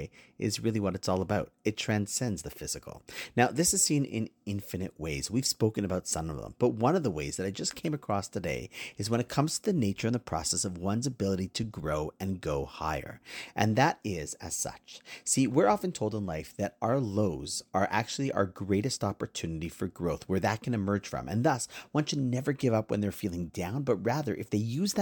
is really what it's all about. It transcends the physical. Now, this is seen in infinite ways. We've spoken about some of them, but one of the ways that I just came across today is when it comes the nature and the process of one's ability to grow and go higher. And that is as such. See, we're often told in life that our lows are actually our greatest opportunity for growth, where that can emerge from. And thus, one should never give up when they're feeling down, but rather, if they use